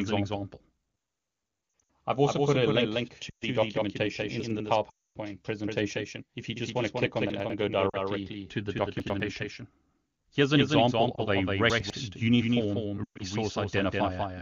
as an example. I've also put a link to the documentation in this PowerPoint presentation if you just want to click on that and go directly to the documentation. Here's an example of a REST Uniform Resource Identifier